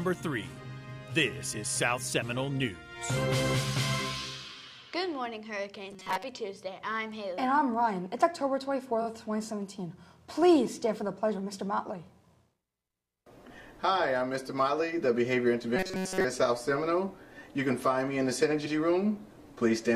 number three, this is South Seminole News. Good morning, Hurricanes. Happy Tuesday. I'm Haley. And I'm Ryan. It's October 24th, 2017. Please stand for the pledge of Mr. Motley. Hi, I'm Mr. Motley, the behavior interventionist here at South Seminole. You can find me in the Synergy Room. Please stand